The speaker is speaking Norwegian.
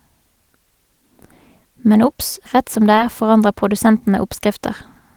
Men obs - rett som det er forandrer produsentene oppskrifter.